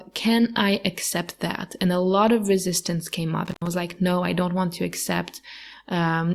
can I accept that? And a lot of resistance came up was like, no, I don't want to accept um,